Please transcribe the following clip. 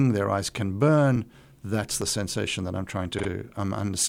their eyes can burn. That's the sensation that I'm trying to um,